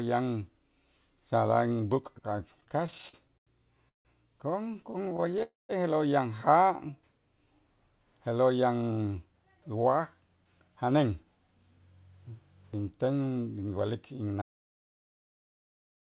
yan salan b'äk' a' kax ko'on ko'on wa'ye' je'lo' yan ja', je'lo' yan waj, janeen inten inwa'lik inna'